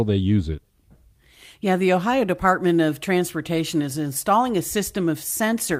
they use it? Yeah, the Ohio Department of Transportation is installing a system of sensors